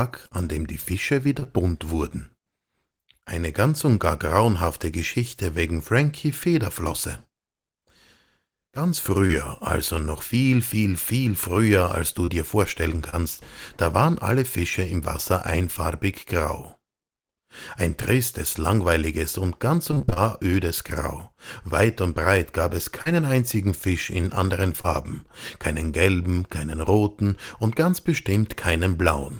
Tag, an dem die Fische wieder bunt wurden. Eine ganz und gar grauenhafte Geschichte wegen Frankie Federflosse. Ganz früher, also noch viel, viel, viel früher, als du dir vorstellen kannst, da waren alle Fische im Wasser einfarbig grau ein tristes, langweiliges und ganz und gar ödes Grau. Weit und breit gab es keinen einzigen Fisch in anderen Farben, keinen gelben, keinen roten und ganz bestimmt keinen blauen.